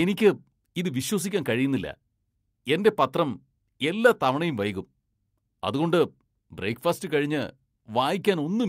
എനിക്ക് ഇത് വിശ്വസിക്കാൻ കഴിയുന്നില്ല! എന്റെ പത്രം എല്ലാ തവണയും വൈകും, അതുകൊണ്ട് ബ്രേക്ക്ഫാസ്റ്റ് കഴിഞ്ഞ് വായിക്കാൻ ഒന്നും